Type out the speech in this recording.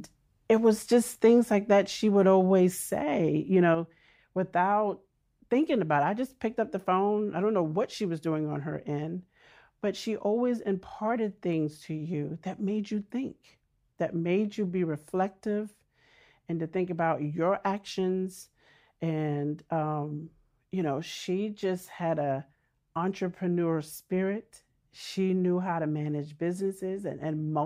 it was just things like that she would always say you know without thinking about it i just picked up the phone i don't know what she was doing on her end but she always imparted things to you that made you think that made you be reflective and to think about your actions and um, you know, she just had a entrepreneur spirit. She knew how to manage businesses and, and